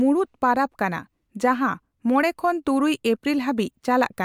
ᱢᱩᱬᱩᱫ ᱯᱟᱨᱟᱵᱽ ᱠᱟᱱᱟ ᱡᱟᱦᱟᱸ ᱢᱚᱲᱮ ᱠᱷᱚᱱ ᱛᱩᱨᱩᱭ ᱮᱯᱨᱤᱞ ᱦᱟᱹᱵᱤᱡ ᱪᱟᱞᱟᱜ